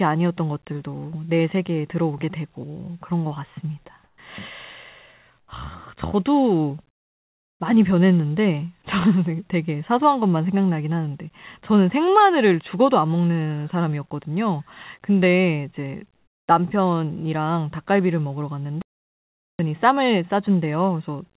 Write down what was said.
아니었던 것들도 내 세계에 들어오게 되고 그런 것 같습니다. 하, 저도 많이 변했는데 저는 되게 사소한 것만 생각나긴 하는데 저는 생마늘을 죽어도 안 먹는 사람이었거든요. 근데 이제 남편이랑 닭갈비를 먹으러 갔는데 남편이 쌈을 싸준대요. 그래서